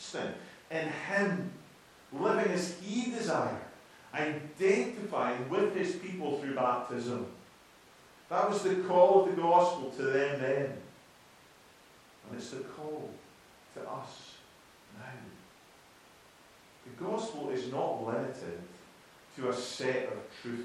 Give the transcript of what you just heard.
in him, living as he desired, identifying with his people through baptism. That was the call of the gospel to them then. And it's the call to us now. The gospel is not limited to a set of truth